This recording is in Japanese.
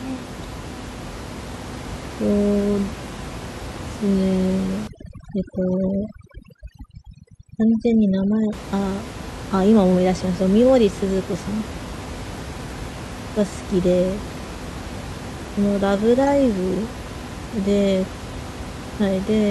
そうですね。えっと、完全に名前を、あ、あ、今思い出しましと、三森すずこさんが好きで、このラブライブで、はい。で、